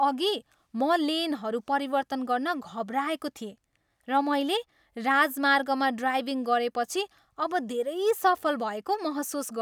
अघि, म लेनहरू परिवर्तन गर्न घबराएको थिएँ, र मैले राजमार्गमा ड्राइभिङ गरेपछि अब धेरै सफल भएको महसुस